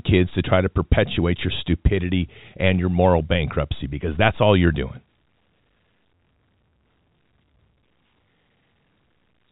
kids to try to perpetuate your stupidity and your moral bankruptcy because that's all you're doing.